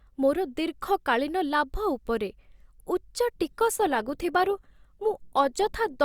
ମୋର ଦୀର୍ଘକାଳୀନ ଲାଭ ଉପରେ ଉଚ୍ଚ ଟିକସ ଲାଗୁଥିବାରୁ, ମୁଁ ଅଯଥା